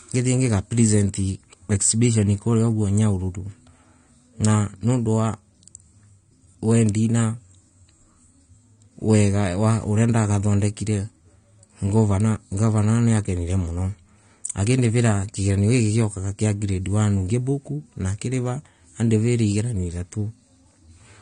ngithie ngika present na kua Nakuru ooh sorry na kuo Nyahururu wendi na wega uria nau ngithondeka ngavana niakenire muno akindirira kigeriokia grade two na akilira na niwatevire igekio ithatu